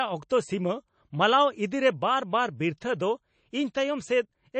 ᱚᱠᱛᱚ ᱥᱤᱢᱟᱹ ᱢᱟᱞᱟᱣ ᱤᱫᱤᱨᱮ ᱵᱟᱨ ᱵᱟᱨ ᱵᱤᱨᱛᱷᱟᱹᱜ ᱫᱚ ᱤᱧ ᱛᱟᱭᱚᱢ ᱥᱮᱫ ᱮ